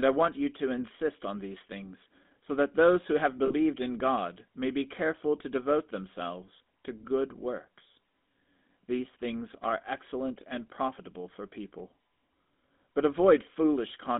I want you to insist on these things, so that those who have in God may be careful to devote themselves to good works. These things are excellent and profitable for people. But avoid foolish